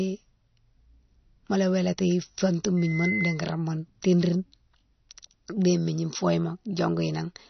mola wélatighi fountou migne mounne digrimoune tirine déye migni fouye ma diongou nan